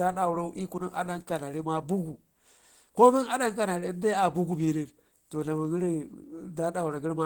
da dauro kunuk aɗan kanarima bugu, konin aɗan kanari indai a bugu benen to dlamin gəri da daura gərima